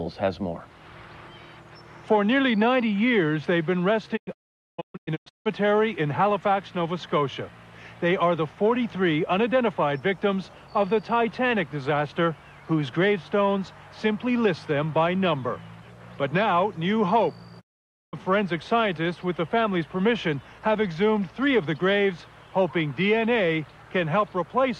has more. For nearly 90 years, they've been resting unknown in a cemetery in Halifax, Nova Scotia. They are the 43 unidentified victims of the Titanic disaster, whose gravestones simply list them by number. But now, new hope of forensic scientists, with the family's permission, have exhumed three of the graves, hoping DNA can help replace